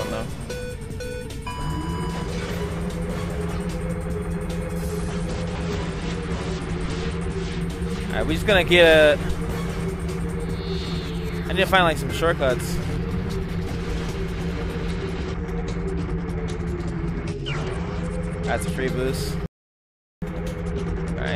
one, though. Alright, we're just gonna get a... I need to find, like, some shortcuts. That's a free boost. Alright.